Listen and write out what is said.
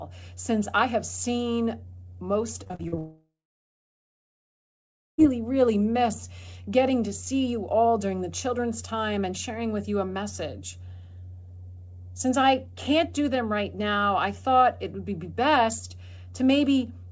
since I have seen most of your really, really miss getting to see you all during the children's time and sharing with you a message. Since I can't do them right now, I thought it would be best to maybe